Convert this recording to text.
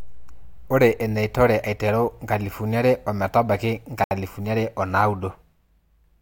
ore einore aiteru 2000 o metabaiki 2009